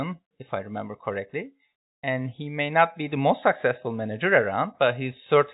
if I remember correctly and he may not be the most successful manager around, but he's certainly